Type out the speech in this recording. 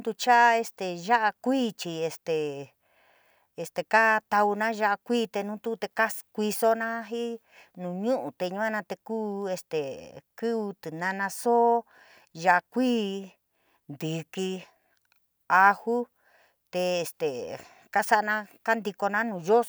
ntucha’a este ya’a kui chii este este kaa tauna ya’a kuii tenu tuu te’ kaskuisona jii nuu ñu’u te yuana te kuu este kiuví tinana soo ya kuii, tíkí, aju, te ste kasana kantikona nu yoso